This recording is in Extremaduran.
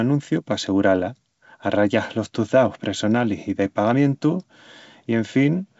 anunciu pa segurá-la, arrayas los tus daus pressonalis i de pagamientu. I en fin,